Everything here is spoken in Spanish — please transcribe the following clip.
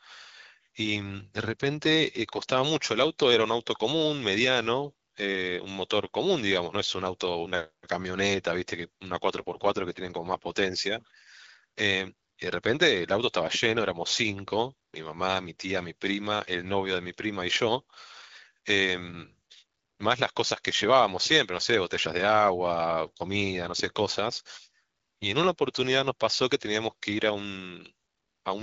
Y mm, de repente eh, costaba mucho. El auto era un auto común, mediano, eh, un motor común, digamos, no es un auto, una camioneta, viste, que una cuatro por cuatro que tienen con más potencia. Eh, y de repente el auto estaba lleno, éramos cinco, mi mamá, mi tía, mi prima, el novio de mi prima y yo. Em, más las cosas que llevábamos siempre, no sé, botellas de agua, comida, no sé, cosas. Y en una oportunidad nos pasó que teníamos que ir a un, a un